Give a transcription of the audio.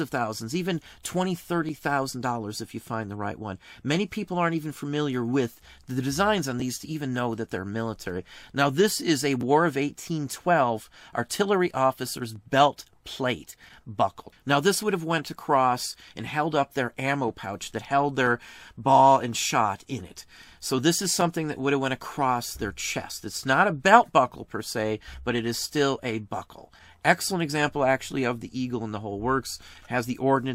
of thousands, even twenty, thirty thousand dollars if you find the right one. Many people aren't even familiar with the designs on these to even know that they're military. Now, this is a War of 1812 artillery officer's belt plate buckled. Now this would have went across and held up their ammo pouch that held their ball and shot in it. So this is something that would have went across their chest. It's not a belt buckle per se, but it is still a buckle. Excellent example, actually, of the eagle in the whole works. Has the ordnance